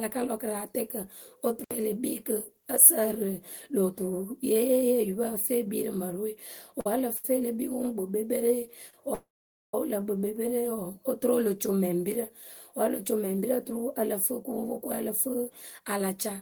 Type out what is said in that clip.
la ka lɔ kǝ rǝ atɛɛkǝ oturu e le kpi kǝ, ǝ sǝǝrɨ lö tuye e lée yee oyupǝ ǝ fǝ e kpii rǝ mǝrǝ we, wǝ́ ǝ lǝ fǝ e le kpii wǝ ŋ kpɨ kpekperee wǝ́ wq lǝ kpɨ kpekperee wǝǝ, oturu o lo co mɛŋpirǝ wǝ́ o lo co mɛŋpirǝ oturu ǝ lǝ fǝ kupupukǝ we ǝ lǝ fǝ a la ca